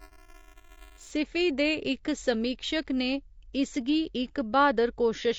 सिफी दे इक समीक्षक ने इसगी इक ब्हादर कोशश